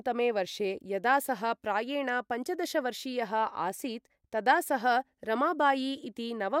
तमे वर्षे, यदा सः प्रायेण पञ्चदश वर्षीयः आसीत् तदा सः रमाबाई इति